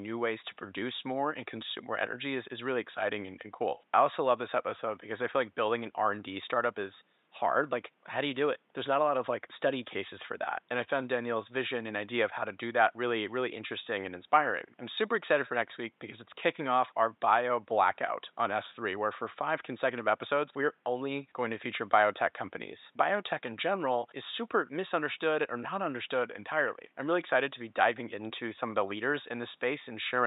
new ways to produce more and consume more energy is, is really exciting and, and cool. I also love this episode because I feel like building an R&D startup is hard. Like, how do you do it? There's not a lot of like study cases for that. And I found Danielle's vision and idea of how to do that really, really interesting and inspiring. I'm super excited for next week because it's kicking off our bio blackout on S3, where for five consecutive episodes, we're only going to feature biotech companies. Biotech in general is super misunderstood or not understood entirely. I'm really excited to be diving into some of the leaders in this space and sharing